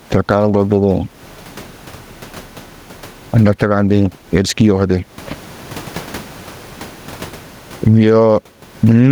turkanu ŋgo gibi-ĩ. Ŋgo tugandĩ êriski yohudi, yoo nû,